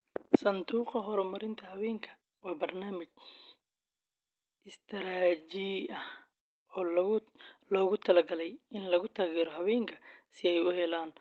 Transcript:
Sanduuqa Horumarinta Haweenka waa barnaamij istaraatiiji ah oo loogu talagalay in lagu taageero haweenka si ay u helaan